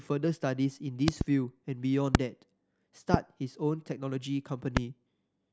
further studies in this field and beyond that start his own technology company